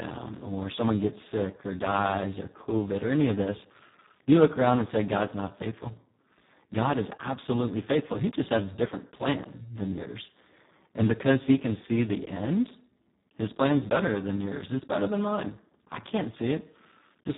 down, or someone gets sick, or dies, or COVID, or any of this, do you look around and say, God's not faithful? God is absolutely faithful. He just has a different plan than yours. And because He can see the end, His plan's better than yours. It's better than mine. I can't see it. Just